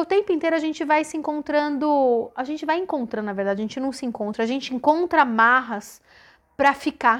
tempo inteiro a gente vai se encontrando, a gente vai encontrando, na verdade, a gente não se encontra, a gente encontra amarras para ficar,